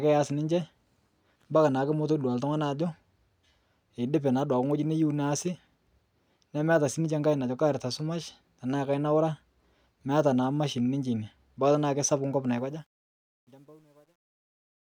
eess ninche mbakaa naake todua oltung'ani ajo eidipe eneyieu neesi nemeeta siininche najo kaarita shumash naa kanaura maata naa mashini ninche ina bora enkop naikaja